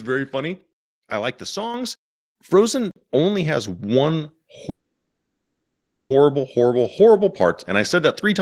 very funny. I like the songs. Frozen only has one horrible, horrible, horrible parts. And I said that three